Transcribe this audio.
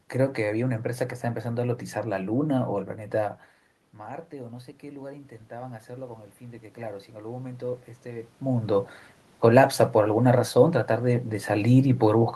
creo que había una empresa que estaba empezando a lotizar la Luna o el planeta Marte o no sé qué lugar intentaban hacerlo con el fin de que, claro, si en algún momento este mundo colapsa por alguna razón, tratar de, de salir y poder buscar